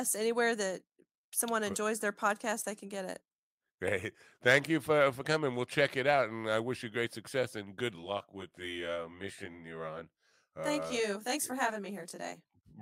anywhere that someone uh, enjoys their podcast, they can get it. Great, thank you for for coming. We'll check it out, and I wish you great success and good luck with the uh, mission you're on. Thank uh, you. Thanks for having me here today.